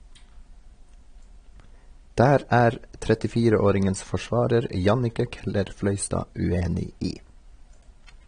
Der er 34-åringens forsvarer Jannicke Keller-Fløystad uenig i.